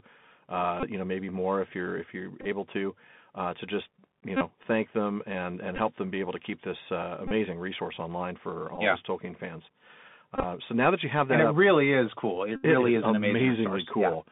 uh, you know maybe more if you're if you're able to, uh, to just you know thank them and and help them be able to keep this uh, amazing resource online for all yeah. us Tolkien fans. Uh, so now that you have that, and it up, really is cool. It really it is, is an amazing amazingly cool, yeah.